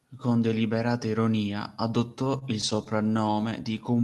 Con deliberata ironia, adottò il soprannome di